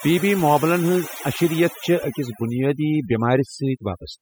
P B معملن ہنز اشرِیت چھے٘ اِكس بٗنِیٲدی بیمارِ سۭتۍ وابسطہٕ